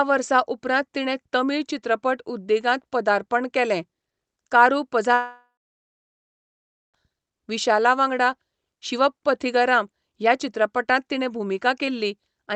वर्सा उपरांत तिणें तमिळ चित्रपट उद्देगांत पदार्पण केलें, कारू विशाला वांगडा शिवप्पथिगराम ह्या चित्रपटांत तिणें भुमिका केल्ली